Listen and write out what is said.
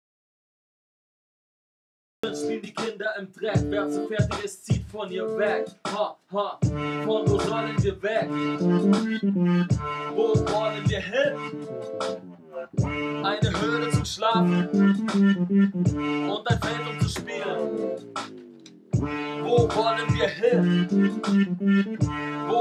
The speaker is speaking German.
können, spielen die Kinder im Dreck. Wer zu fertig ist, zieht von ihr weg. Ha, ha, von wo sollen wir weg? Wo wollen wir hin? Eine Höhle zum Schlafen und ein Feld um zu spielen. Wo wollen wir hin? Wo